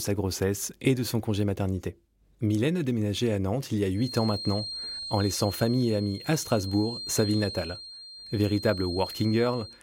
sa grossesse et de son congé maternité. Mylène a déménagé à Nantes il y a 8 ans maintenant, en laissant famille et amis à Strasbourg, sa ville natale. Véritable working girl,